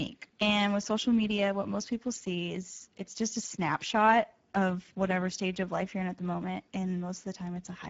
unique. And with social media, what most people see is it's just a snapshot of whatever stage of life you're in at the moment. And most of the time, it's a